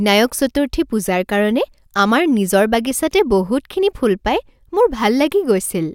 বিনায়ক চতুৰ্থী পূজাৰ কাৰণে আমাৰ নিজৰ বাগিচাতে বহুতখিনি ফুল পাই মোৰ ভাল লাগি গৈছিল।